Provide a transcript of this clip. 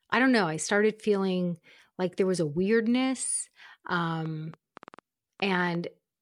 I don't know, I started feeling like there was a weirdness um and